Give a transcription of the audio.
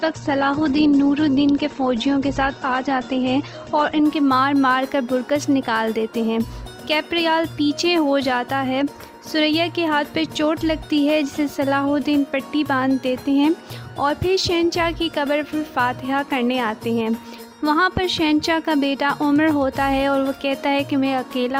वक्त सलाहुद्दीन नूरुद्दीन के फ़ौजियों के साथ आ जाते हैं और इनके मार मार कर बुरकस निकाल देते हैं कैप्रियाल पीछे हो जाता है सुरैया के हाथ पर चोट लगती है जिसे सलाहुद्दीन पट्टी बांध देते हैं और फिर शहनशाह की कब्र पर फातहा करने आते हैं वहाँ पर शहनशाह का बेटा उमर होता है और वह कहता है कि मैं अकेला